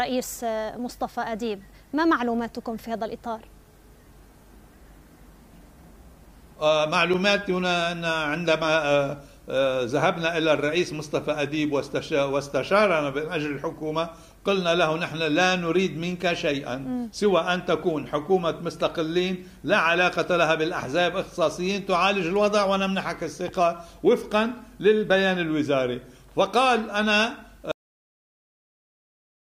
الرئيس مصطفى أديب ما معلوماتكم في هذا الإطار؟ معلوماتنا أن عندما آه، ذهبنا إلى الرئيس مصطفى أديب واستشارنا من أجل الحكومة قلنا له نحن لا نريد منك شيئا سوى أن تكون حكومة مستقلين لا علاقة لها بالأحزاب اختصاصيين تعالج الوضع ونمنحك الثقة وفقا للبيان الوزاري فقال أنا آه، المهمة